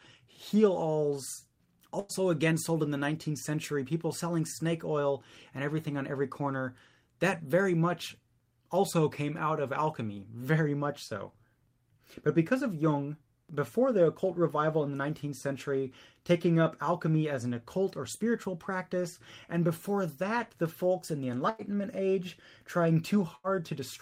heal alls, also again sold in the 19th century, people selling snake oil and everything on every corner. That very much also came out of alchemy, very much so. But because of Jung, before the occult revival in the 19th century, taking up alchemy as an occult or spiritual practice, and before that, the folks in the Enlightenment age trying too hard to